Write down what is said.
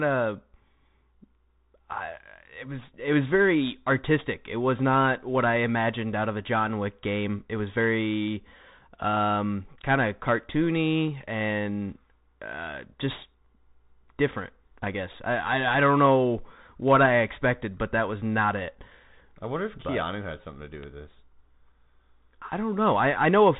of. I, it was it was very artistic. It was not what I imagined out of a John Wick game. It was very um, kind of cartoony and uh, just different. I guess I, I, I don't know what I expected, but that was not it. I wonder if but, Keanu had something to do with this. I don't know. I, I know a